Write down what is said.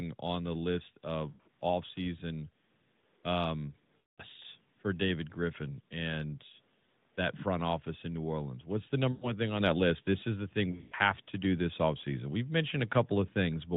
on the list of offseason um, musts for David Griffin? And that front office in New Orleans? What's the number one thing on that list? This is the thing we have to do this offseason. We've mentioned a couple of things, but